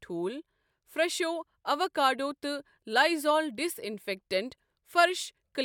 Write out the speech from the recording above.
ٹھوٗل فرٛٮ۪شو اٮ۪ووکاڈو تہٕ لایزال ڈِساِنفٮ۪کٹنٛٹ فرٕش